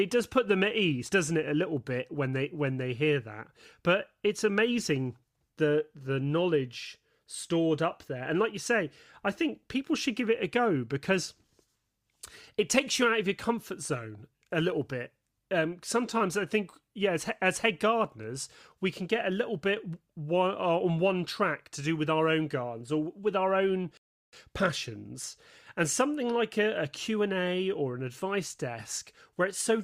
It does put them at ease, doesn't it? A little bit when they when they hear that. But it's amazing the the knowledge stored up there. And like you say, I think people should give it a go because it takes you out of your comfort zone a little bit um, sometimes I think, yeah, as, as, head gardeners, we can get a little bit one, uh, on one track to do with our own gardens or with our own passions. And something like a, a Q&A or an advice desk where it's so